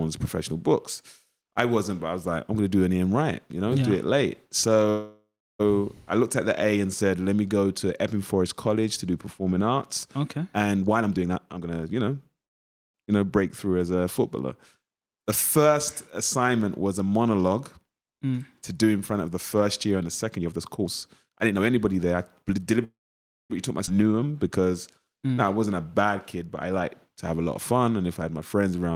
professional books. I wasn't, but I was like, I'm going to do an Ian Wright, you know, yeah. do it late. So I looked at the A and said, let me go to Epping Forest College to do performing arts. Okay. And while I'm doing that, I'm going to, you know, you know, break through as a footballer. The first assignment was a monologue mm. to do in front of the first year and the second year of this course I didn't know anybody there. I deliberately took myself and knew them because mm. no, I wasn't a bad kid, but I like to have a lot of fun. And if I had my friends around